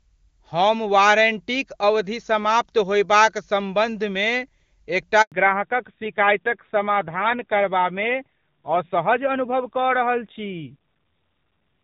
हम वारंटीक अवधि समाप्त होयबाक सम्बन्धमे एकटा ग्राहकक शिकायतक समाधान करबामे असहज अनुभव कऽ रहल छी।